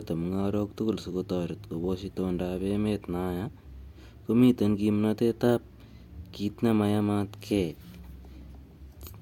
mungarok tugul sikotoret kobosh itondob emet nayaa, komiten kimnotet ab kit nemayamatgee